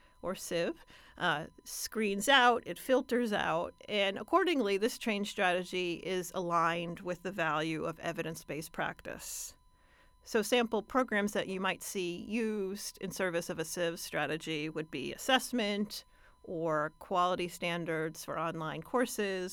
or sieve uh, screens out, it filters out, and accordingly, this change strategy is aligned with the value of evidence based practice. So, sample programs that you might see used in service of a sieve strategy would be assessment or quality standards for online courses